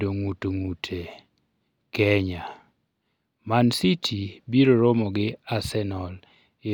ng'ut ng'ute Kenya Man City biro romo gi Arsenal e